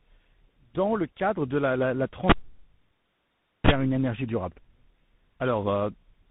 dans le cadre de la, transition vers une énergie durable. Alors, euh,